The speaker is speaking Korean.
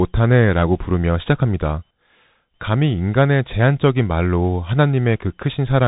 못하네 라고 부르며 시작합니다. 감히 인간의 제한적인 말로 하나님의 그 크신